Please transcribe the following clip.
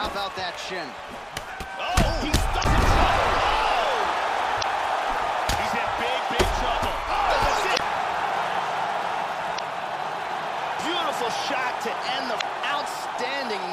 How about that shin? Oh, Outstanding